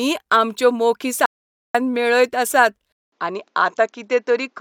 आमच्यो मोखी सातत्यान मेळयत आसात आनी आतां कितें तरी